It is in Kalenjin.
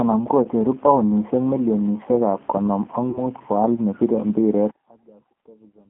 Tottenham kocheru paunishek milionishek konom ak mut koal neribei mpiret Ajax Dvinson